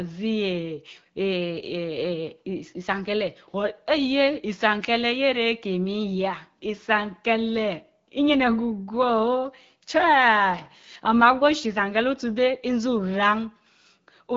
zii eeeh isankele eyieh! isankele keh yéh rehminyah isankeleh, iyineh gwugwor oo Chaii! amaagwi ochie isankeleh otsu beh, nzii uran